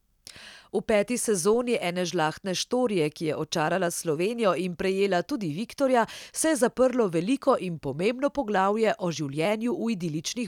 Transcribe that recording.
V peti sezoni Ene žlahtne štorije, ki je očarala Slovenijo in prejela tudi viktorja, se je zaprlo veliko in pomembno poglavje o življenju v idiličnih